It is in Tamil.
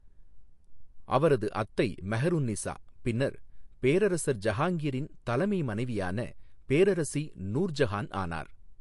அவரது அத்தை மெஹர் உன் நிசா பின்னர் பேரரசர் ஜஹாங்கிரின் தலைமை மனைவியான பேரரசி நூர் ஜஹான் ஆனார்.